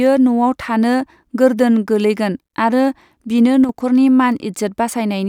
बियो न'आव थानो गोरदोन गोलैगोन आरो बिनो नखरनि मान इज्जत बासायनायनि